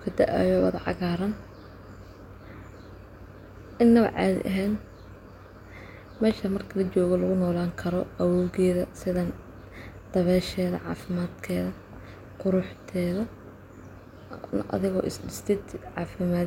kudaayo wada cagaaran inaba caadi ahayn meshan marki lajoogo lagu noolan karo qabowgeeda sidan dabeesheda, caafimadkeeda, quruxdeeda adigo is dadasi caafimad